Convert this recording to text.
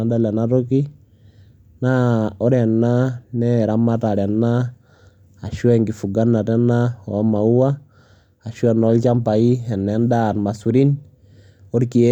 tenadol ena toki, naa ore ena naa eramatare ena, ashu enkifuganta ena oo maua, ashu enoolchampai, ene daa, ilmasurin orkeek,